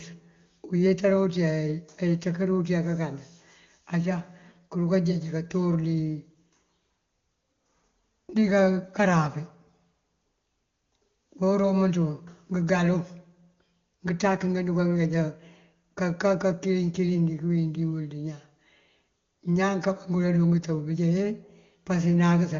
uwetara unţaya eţënk dí unţaya kankanda acá këruka jeej kator dí karafa. Uwora umënţun ngëngaloŋ ngënţak ngandunka ngink ajá kakakëka kilin kilin dikëwindi wul dí ñaan iñaan kapënkurari wí ngëtëb bëjá he pase nakësa.